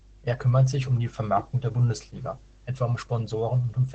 Er kümmert sich um die Vermarktung der Bundesliga, etwa um Sponsoren und um